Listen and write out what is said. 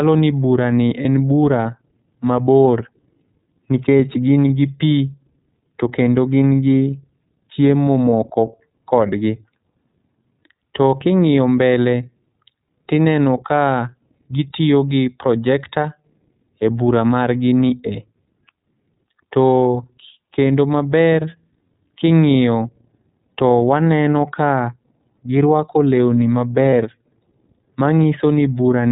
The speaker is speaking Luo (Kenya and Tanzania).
ni bura ni en bura mabor. Nikech gin gi pi, to kendo gin gi chiemo moko kodgi. To king'iyo mbele to ineno ka gitiyo gi projector e bura margi ni e. To kendo maber, king'iyo to waneno ka girwako lewni maber, manyiso ni bura